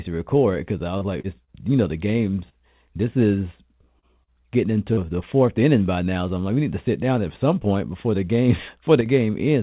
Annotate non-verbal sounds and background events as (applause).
to record because i was like it's you know the games this is getting into the fourth inning by now so i'm like we need to sit down at some point before the game (laughs) before the game ends